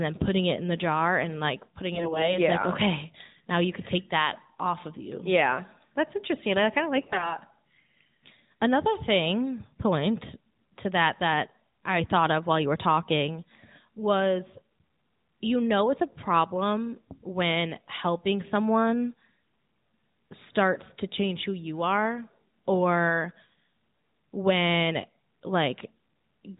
then putting it in the jar and like putting it away. It's yeah. like, okay, now you can take that off of you. Yeah. That's interesting. I kind of like that. Another thing, point to that, that I thought of while you were talking was you know, it's a problem when helping someone starts to change who you are or when like